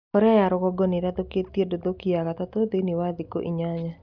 Korea ya rũgongo nĩĩrathũkĩtie "nduthũki" ya gatatũ thĩiniĩ wa thĩkũ inyanya